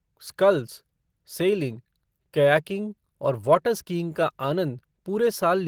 sculls, sailing, kayaking और water skiing का आनंद पूरे साल